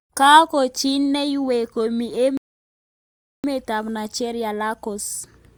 Kakochineiywek ko mi emet ab Nigeria lagos.